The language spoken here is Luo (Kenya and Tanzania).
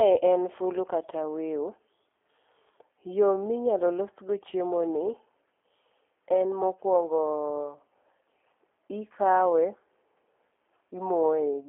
en fulu kata wiu. Yo minyalo los go chiemo ni en mokuongo ikawe imoye